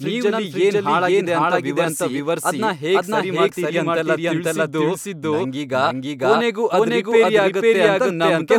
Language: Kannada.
ನೀವ್ ನನ್ ಫ್ರಿಡ್ಜಲ್ಲಿ ಏನ್ ಹಾಳಾಗಿದೆ ಅಂತ ವಿವರ್ಸಿ ಅದ್ನ ಹೇಗ್ ಸರಿ ಮಾಡ್ತೀರಿ ಅಂತೆಲ್ಲ ತಿಳ್ಸಿದ್ದು ನಂಗೀಗ ಕೊನೆಗೂ ಅದ್ ರಿಪೇರಿ ಆಗತ್ತೆ ಅಂತ